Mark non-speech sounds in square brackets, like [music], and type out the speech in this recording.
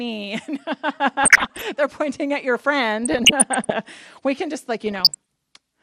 me [laughs] they're pointing at your friend and [laughs] we can just like you know